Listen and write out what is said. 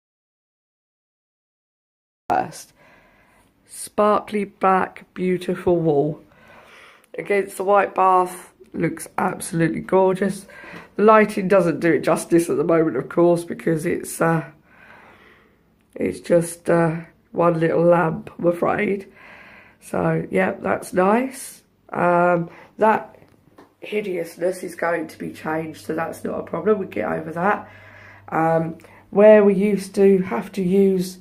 first. Sparkly black, beautiful wall. Against the white bath, looks absolutely gorgeous. The lighting doesn't do it justice at the moment, of course, because it's uh, it's just uh, one little lamp, I'm afraid. So, yeah, that's nice. Um, that hideousness is going to be changed, so that's not a problem. We get over that. Um, where we used to have to use